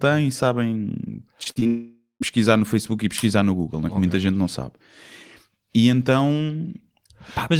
tem e sabem distinguir pesquisar no Facebook e pesquisar no Google, não é? que muita gente não sabe. E então. Pá, mas